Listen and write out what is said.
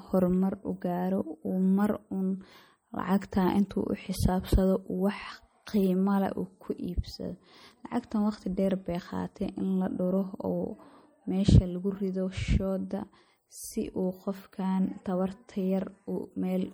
hor mar ugaaro, uu mar un lacagtaas inuu xisaabsado uu wax qiimo leh ku iibsado, lacagtan waqti deer beey qaadate in laduro oo meesha lagu rido shooda si uu qofkaan tabarta yar meel